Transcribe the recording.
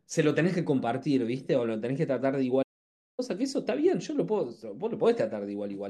se lo tenés que compartir, ¿viste? O lo tenés que tratar de igual Cosa que eso está bien, yo lo puedo, so, vos lo podés tratar de igual a igual,